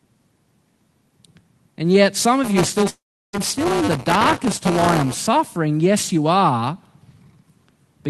And yet, some of you are still I'm still in the dark as to why I'm suffering. Yes, you are, but